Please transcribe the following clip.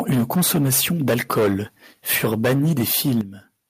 une consommation d'alcool furent bannies des films.